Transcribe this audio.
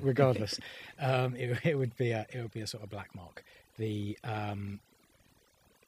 Regardless, um, it, it, would be a it would be a sort of black mark. The um,